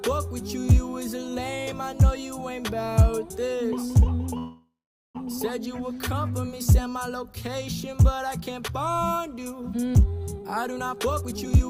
fuck with you, you is a lame. I know you ain't about this. Said you would come for me, send my location, but I can't find you. I do not fuck with you, you